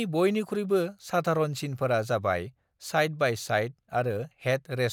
बयनिख्रुयबो साधारनसिनफोरा जाबाय साइड-बाय-साइड आरो हेड